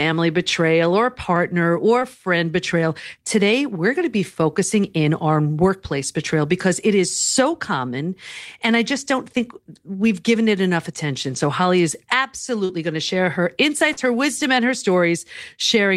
family betrayal or partner or friend betrayal. Today, we're going to be focusing in on workplace betrayal because it is so common. And I just don't think we've given it enough attention. So, Holly is absolutely going to share her insights, her wisdom, and her stories, sharing